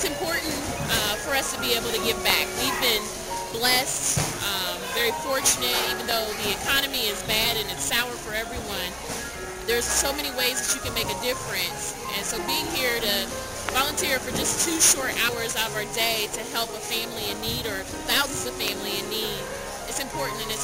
it's important uh, for us to be able to give back. We've been blessed, um, very fortunate, even though the economy is bad and it's sour for everyone. There's so many ways that you can make a difference. And so being here to volunteer for just two short hours out of our day to help a family in need or thousands of family in need, it's important and it's